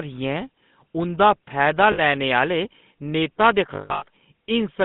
खढारियें उंʼदा फायदा लैने आह्‌ले नेता दे खलाफ हिंसक